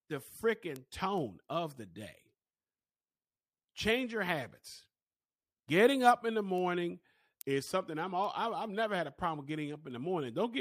the freaking tone of the day. Change your habits. Getting up in the morning is something I'm all I've never had a problem getting up in the morning. Don't get